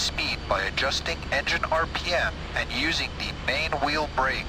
speed by adjusting engine RPM and using the main wheel brakes